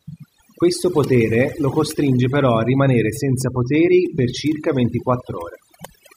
Questo potere lo costringe però a rimanere senza poteri per circa ventiquattr’ore.